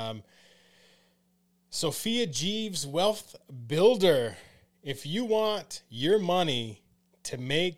Sophia Jeeves Wealth Builder. If you want your money to make